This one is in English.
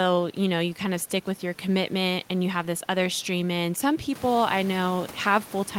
so, you know, you kind of stick with your commitment and you have this other stream in. Some people I know have full